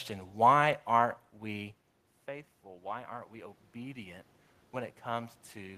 question, Why aren't we faithful? Why aren't we obedient when it comes to